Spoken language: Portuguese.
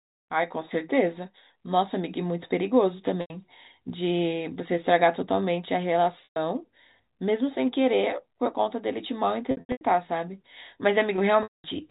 Ai, com certeza. Nossa, amiga, e muito perigoso também de você estragar totalmente a relação, mesmo sem querer, por conta dele te mal interpretar, sabe? Mas, amigo, realmente,